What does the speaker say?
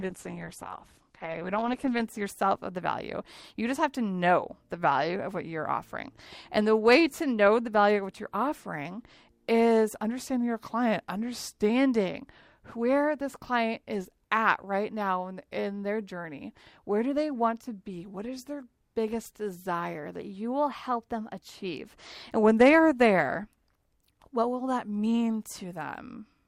convincing yourself. Okay, we don't want to convince yourself of the value. You just have to know the value of what you're offering. And the way to know the value of what you're offering is understanding your client, understanding where this client is at right now in, in their journey. Where do they want to be? What is their biggest desire that you will help them achieve. And when they are there, what will that mean to them?